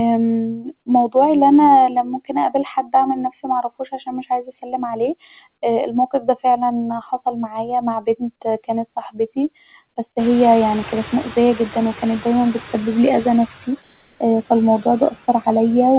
ااااممم موضوع الي انا ممكن اقابل حد اعمل نفسي معرفوش عشان مش عايزه اسلم عليه الموقف ده فعلا حصل معايا كان مع واحده صاحبتي بس هي كانت مؤذيه جدا وكانت دايما بتسببلي اذي نفسي ف الموضوع ده أثر عليا